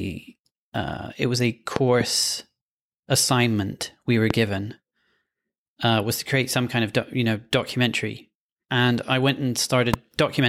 a, uh, it was a course assignment we were given, uh, was to create some kind of do, you know documentary, and I went and started documenting